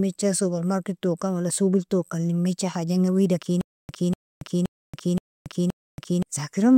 domija supermarketoka wala sogel tojan limija hajainga wida keynamin zakirai